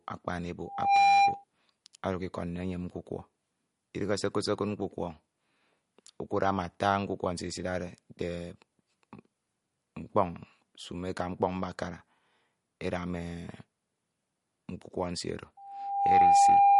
akpani obok akpani obok ukpani e ubok uma afo ọduk ikọd ndin enyem nkakwọ idighe se okud se okud nkukwa o udukuda mm'ata nkukwọ esidade nte mkpoñ simeka mkpọñ mmakara eda mme nkukwọ nsie oro edisi